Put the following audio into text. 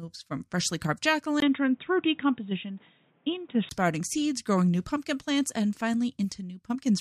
moves from freshly carved jack o' lantern through decomposition into sprouting seeds, growing new pumpkin plants, and finally into new pumpkins